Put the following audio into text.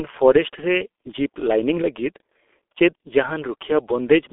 rainforest ᱨᱮ ziplining ᱞᱟᱹᱜᱤᱫ ᱪᱮᱫ ᱡᱟᱸᱦᱟᱱ ᱨᱩᱠᱷᱤᱭᱟᱹ ᱵᱚᱱᱫᱮᱡ